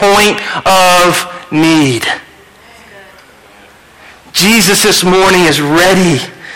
point of need. Jesus this morning is ready